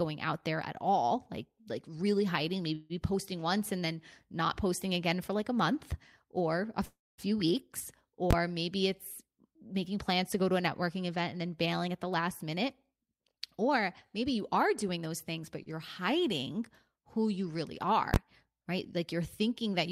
going out there at all, like like really hiding, maybe posting once and then not posting again for like a month or a few weeks, or maybe it's making plans to go to a networking event and then bailing at the last minute. Or maybe you are doing those things, but you're hiding who you really are, right? Like you're thinking that